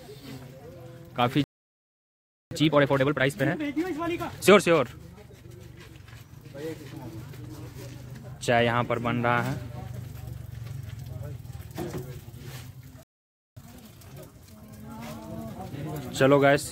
काफ़ी चीप और affordable price पे है श्योर श्योर चाय यहाँ पर बन रहा है चलो गाय सी